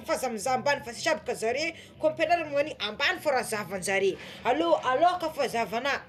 fa aza mizaha ambany fa mitrabaka zaré koa ampianaragna magnan'io ambagny fogna zahavajaré aloha aloka fogna zahavagnaha